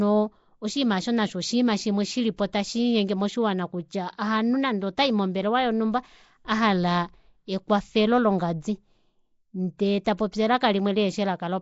hano oshinima aasho nasho oshinima shimwe shilipo nasho tashiinyenge moshiwana aaanhu nande otai mombelewa yonhumba ahala ekwafelo longadi ndee tapopi elaka limwe lihefi elaka